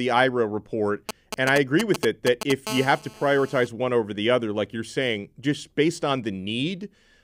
the Ira report. And I agree with it that if you have to prioritize one over the other, like you're saying, just based on the need,